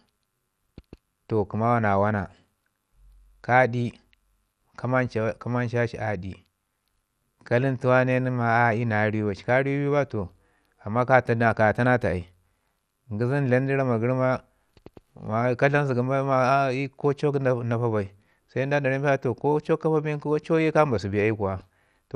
toh kəma wa na wana. ka ɗi ka manud ci aɗi kələntu wane nin da rami ma aa iyu na ruwai bai amman ka taa na taa ai. Ngizim dlam du rama gəri ma ka dlam ruwai bai da rami ma a'a i yu ko chok na pa bai ko chok ka pa bin ko chok ka mbasu bai ai kuwa. Toh